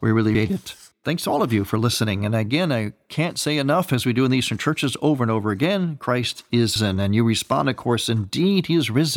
We really appreciate it. Thanks to all of you for listening. And again, I can't say enough as we do in the Eastern churches over and over again Christ is risen. And you respond, of course, indeed, he is